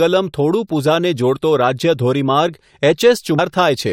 થોડુપુઝાને જોડતો રાજ્ય ધોરીમાર્ગ એસએચ થાય છે.